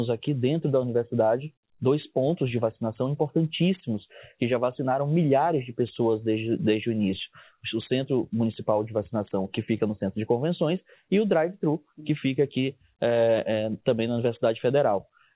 aqui dentro da universidade dois pontos de vacinação importantíssimos que já vacinaram milhares de pessoas desde, desde o início. O Centro Municipal de Vacinação, que fica no Centro de Convenções, e o Drive-Thru, que fica aqui é, é, também na Universidade Federal.